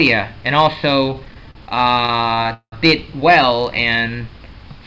and also uh, did well and